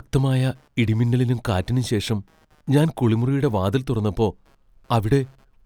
ശക്തമായ ഇടിമിന്നലിനും കാറ്റിനും ശേഷം ഞാൻ കുളിമുറിയുടെ വാതിൽ തുറന്നപ്പോ അവിടെ